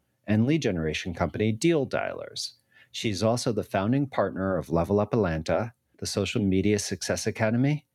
and lead generation company Deal Dialers. She's also the founding partner of Level Up Atlanta, the Social Media Success Academy,